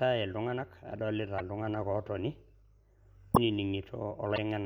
ltunganak adolita ltungana ootoni oininingito oliteng'enani